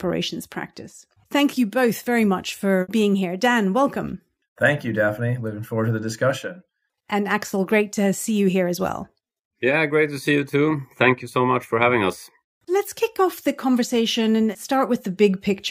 operations practice. Thank you both very much for being here. Dan, welcome. Thank you, Daphne. Looking forward to the discussion. And Axel, great to see you here as well. Yeah, great to see you too. Thank you so much for having us. Let's kick off the conversation and start with the big picture.